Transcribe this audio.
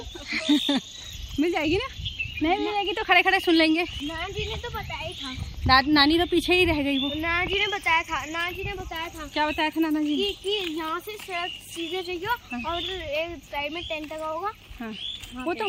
बिल्कुल मिल जाएगी ना नहीं मिलेगी तो खड़े खड़े सुन लेंगे नाना जी ने तो बताया था ना, नानी तो पीछे ही रह गई वो नान जी ने बताया था नान जी ने बताया था क्या बताया था नाना जी कि, यहाँ से सड़क सीधे जाइए हाँ। और एक साइड में टेंट लगा होगा हाँ। वो तो